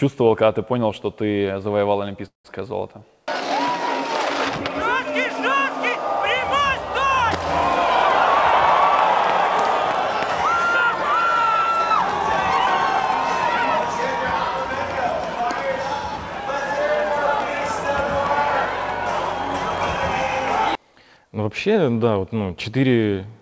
чувствовал, когда ты понял, что ты завоевал олимпийское золото? Ну, вообще, да, вот, ну, четыре